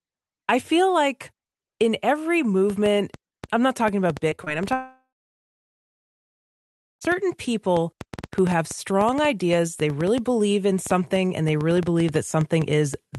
I feel like in every movement, I'm not talking about Bitcoin, I'm talking certain people who have strong ideas. They really believe in something and they really believe that something is the